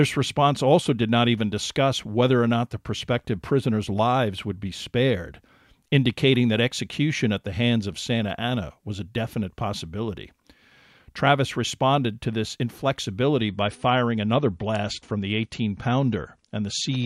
This response also did not even discuss whether or not the prospective prisoners' lives would be spared, indicating that execution at the hands of Santa Anna was a definite possibility. Travis responded to this inflexibility by firing another blast from the 18 pounder and the siege